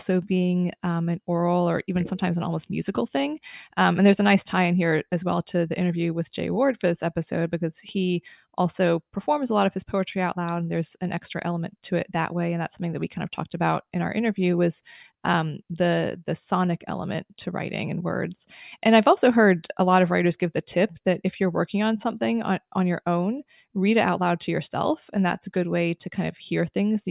also being um, an oral or even sometimes an almost musical thing. Um, and there's a nice tie in here as well to the interview with Jay Ward for this episode because he also performs a lot of his poetry out loud and there's an extra element to it that way and that's something that we kind of talked about in our interview was um, the the sonic element to writing and words and i've also heard a lot of writers give the tip that if you're working on something on, on your own read it out loud to yourself and that's a good way to kind of hear things that